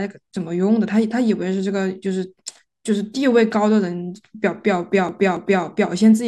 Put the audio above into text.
怎么用的，他以他以为是这个就是就是地位高的人表表表表现自